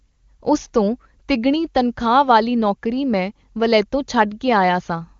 ਉਸ ਤੋਂ ਤਿੱਗਣੀ ਤਨਖਾਹ ਵਾਲੀ ਨੌਕਰੀ ਮੈਂ ਵਲੈਤੋਂ ਛਡ ਕੇ ਆਇਆ ਸਾਂ.